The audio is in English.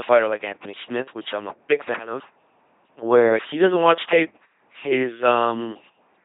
a fighter like Anthony Smith, which I'm a big fan of, where he doesn't watch tape. His um,